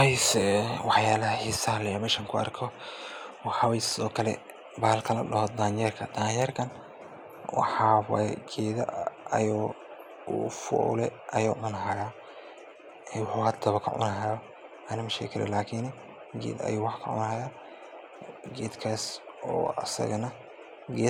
guys waxyalaha xisaha leh oo inta ku arko waxawaye okale bahalka ladao danyeerka. danyerka waxawaye gedaha ayuu fuli ani mashegi kari lakini geed ayuu wax ka cunaya geedkaas oo asagana